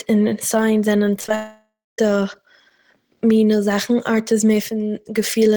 און סייענס זענען צוויי מיני זאכן; ארט איז מער פון געפיליש